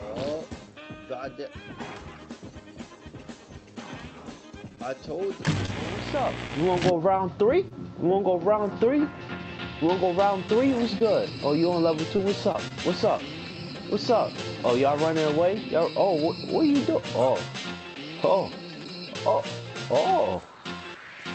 oh, God damn. I told you. What's up? You wanna go round three? You wanna go round three? You wanna go round three? was good? Oh, you on level two? What's up? What's up? What's up? Oh, y'all running away? oh, what, what are you doing? Oh, oh, oh, oh.